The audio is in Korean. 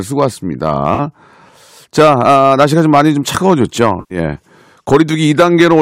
쓰고 왔습니다. 자, 아, 날씨가 좀 많이 좀 차가워졌죠. 예. 거리두기 2단계로